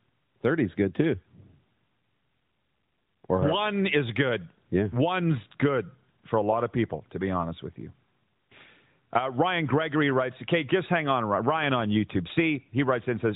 is good too. Or One is good. Yeah. One's good for a lot of people, to be honest with you. Uh, Ryan Gregory writes, okay, just hang on, Ryan on YouTube. See, he writes in and says,